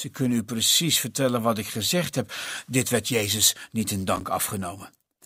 Ze kunnen u precies vertellen wat ik gezegd heb. Dit werd Jezus niet in dank afgenomen.